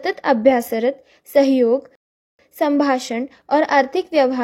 सतत अभ्यासरत सहयोग संभाषण और आर्थिक व्यवहार